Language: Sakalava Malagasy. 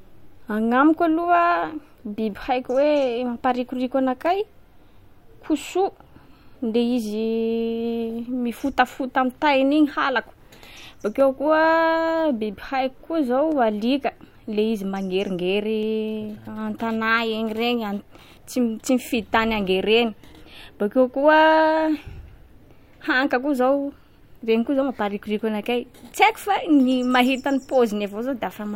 Agnamiko aloha, biby haiko hoe e- mamparikoriko anakahy i, kosoa. Le izy i- mifotafota amy tainy iny halako. Bakeo koa a, biby haiko koà zao alika. Le izy mangeringery i an-tanà egny reny, an- tsy m – tsy mifidy tany angerena. Bakeo koa a, hànka koa zao regny koa zao mamparikoriko anakay. Tsy haiko fa na mahita ny pôziny avao zao dafa